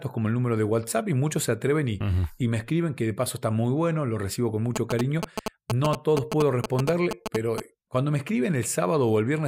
como el número de WhatsApp y muchos se atreven y, me escriben que de paso está muy bueno, lo recibo con mucho cariño. No a todos puedo responderle, pero cuando me escriben el sábado o el viernes